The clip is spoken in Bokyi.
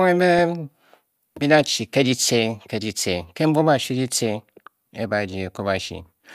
bi da chi ke dit ce ke ditce ke mbuob kashwu kitce, ke-e ba rdye ekubashi